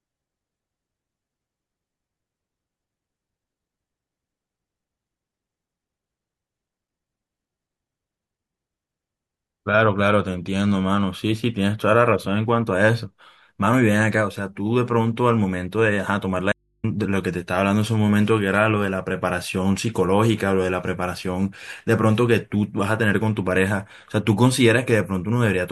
Claro, claro, te entiendo, mano. Sí, sí, tienes toda la razón en cuanto a eso. Mano, y bien acá, o sea, tú de pronto al momento de ajá, tomar la decisión de lo que te estaba hablando en ese momento, que era lo de la preparación psicológica, lo de la preparación de pronto que tú vas a tener con tu pareja, o sea, ¿tú consideras que de pronto uno debería